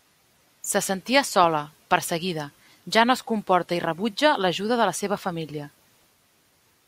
Se sentia sola, perseguida, ja no es comporta i rebutja l'ajuda de la seva família.